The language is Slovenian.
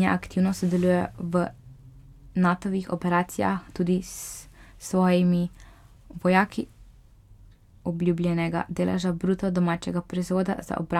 aktivno sodeluje v Natovih operacijah, tudi s svojimi vojaki, obljubljenega deleža bruto domačega proizvoda za obrambo